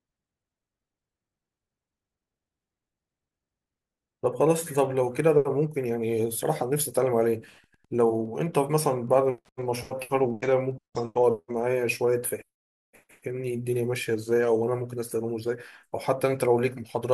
طب خلاص طب لو كده ده ممكن يعني الصراحة نفسي أتعلم عليه لو أنت مثلا بعد المشروع التخرج وكده ممكن تقعد معايا شوية تفهمني الدنيا ماشية إزاي أو أنا ممكن أستخدمه إزاي أو حتى أنت لو ليك محاضرات